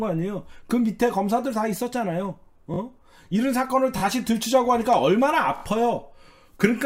거 아니에요. 그 밑에 검사들 다 있었잖아요. 어? 이런 사건을 다시 들추자고 하니까 얼마나 아파요. 그러니까